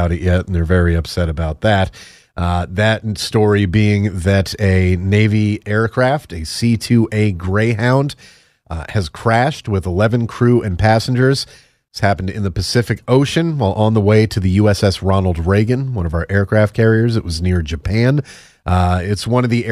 it yet, and they're very upset about that. Uh, that story being that a Navy aircraft, a C 2A Greyhound, uh, has crashed with 11 crew and passengers. This happened in the Pacific Ocean while on the way to the USS Ronald Reagan, one of our aircraft carriers. It was near Japan. Uh, it's one of the